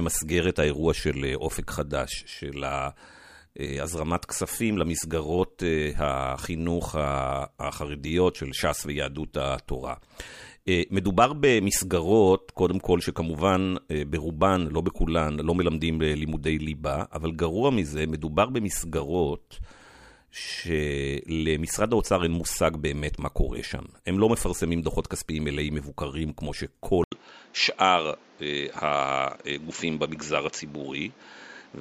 ממסגר את האירוע של אופק חדש, של ה... אה, הזרמת כספים למסגרות אה, החינוך החרדיות של ש"ס ויהדות התורה. אה, מדובר במסגרות, קודם כל, שכמובן ברובן, לא בכולן, לא מלמדים לימודי ליבה, אבל גרוע מזה, מדובר במסגרות שלמשרד האוצר אין מושג באמת מה קורה שם. הם לא מפרסמים דוחות כספיים מלאים מבוקרים, כמו שכל שאר הגופים במגזר הציבורי.